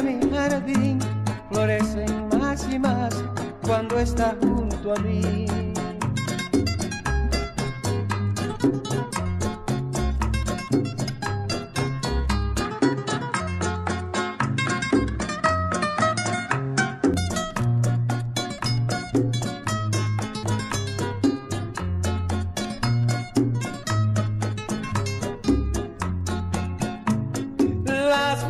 mi jardín florecen más y más cuando está junto a mí.